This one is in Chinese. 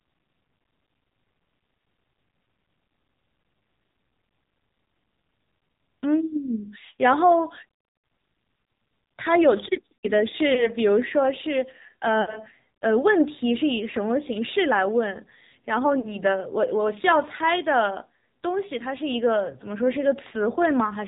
嗯，然后它有具体的是，比如说是呃呃，问题是以什么形式来问，然后你的我我需要猜的东西，它是一个怎么说是一个词汇吗？还